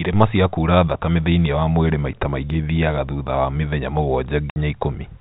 irema cia kura thakame thĩiniĩ wa mwĩrĩ maita maingĩ ithiaga thutha wa mĩthenya mũgwanja nginya ikũmi